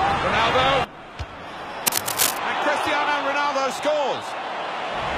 Ronaldo. And Cristiano Ronaldo scores.